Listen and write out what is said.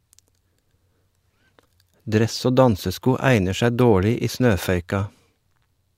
Dress og dansesko egner seg dårlig i snøføyka.